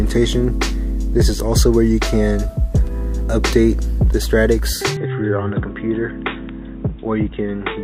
orientation. This is also where you can update the Stratux if you're on a computer, or you can